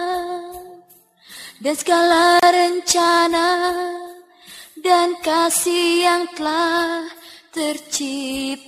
dan segala rencana dan kasih yang telah tercipta.